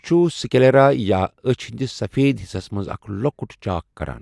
چھُ سکلیرا یا أچھ ہنٛدِس سفید حصس منٛز اکھ لۄکُت چاکھ کران۔